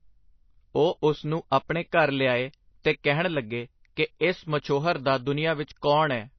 ਉਹ ਉਸ ਨੂੰ ਆਪਣੇ ਨਾਲ ਆਪਣੇ ਘਰ ਲਿਆਏ ਤੇ ਕਹਿਣ ਲੱਗੇ ਕਿ ਇਸ ਮਛੋਹਰ ਦਾ ਦੁਨੀਆਂ ਵਿੱਚ ਕੌਣ ਐ.